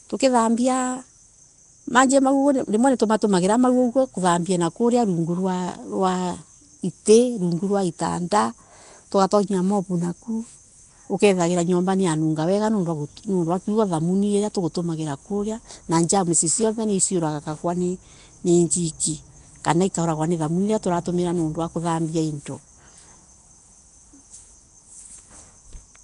tukithambia majimau nitumatuma gira kuthambia lungurwaiti itanda tugatonyia mob na kou ukethera nyomba niyanunga wega niunduwa kiugo thamuni iria tugutumagira kuria na germs cionthe ikauragwa ni njiki kana thamuni iria turatumira kuthambia indo.